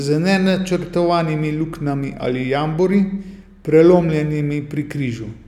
z nenačrtovanimi luknjami ali jambori, prelomljenimi pri križu.